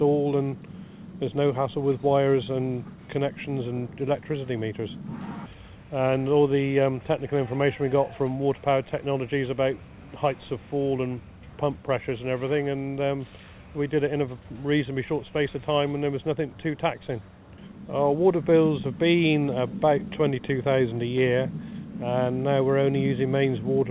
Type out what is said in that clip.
install, and there's no hassle with wires and connections and electricity meters. And all the um, technical information we got from Water Power Technologies about heights of fall and pump pressures and everything, and um, we did it in a reasonably short space of time, and there was nothing too taxing. Our water bills have been about 22,000 a year and now we're only using mains water